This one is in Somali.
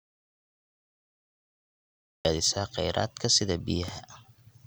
badbaadisaa kheyraadka sida biyaha.